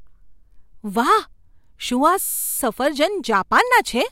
વાહ! શું આ સફરજન જાપાનનાં છે?